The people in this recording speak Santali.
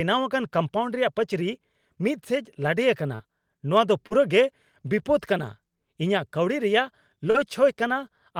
ᱵᱮᱱᱟᱣ ᱟᱠᱟᱱ ᱠᱚᱢᱯᱟᱣᱩᱱᱰ ᱨᱮᱭᱟᱜ ᱯᱟᱹᱪᱨᱤ ᱢᱤᱫ ᱥᱮᱡᱽ ᱞᱟᱰᱮ ᱟᱠᱟᱱᱟᱼ ᱱᱚᱶᱟ ᱫᱚ ᱯᱩᱨᱟᱹᱜᱮ ᱵᱤᱯᱚᱫ ᱠᱟᱱᱟ, ᱤᱧᱟᱹᱜ ᱠᱟᱹᱣᱰᱤ ᱨᱮᱭᱟᱜ ᱞᱚᱭᱪᱷᱚᱭ ᱠᱟᱱᱟ,